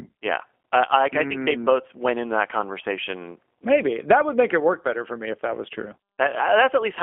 Yeah. Uh, I, I, think mm. they hmm. both went in that conversation. Maybe that would make it work better for me if that was true. That, uh, that's at least